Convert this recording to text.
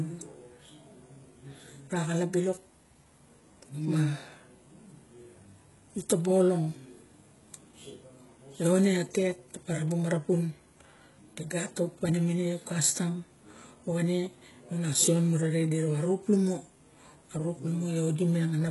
raxalap silok ma bu taba olong ione ates kabung marapun di gat tau pane nine a uk kastom o wane mu nasion mura redi nawa roplumo iodi midi miang